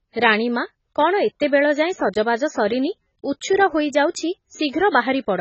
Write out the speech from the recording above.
ରାଣୀମା’, କ’ଣ ଏତେ ବେଳ ଯାଏଁ ସଜବାଜ ସରିନି, ଉଛୁର ହୋଇ ଯାଉଛି ଶୀଘ୍ର ବାହାରି ପଡ଼।